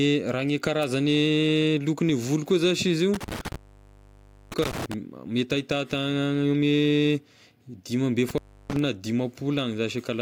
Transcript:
raha gne karaza ny lokon'ny volo koa zashy izy io mety ahitata agny ame dimy amby na dimapolo agny zashy karaza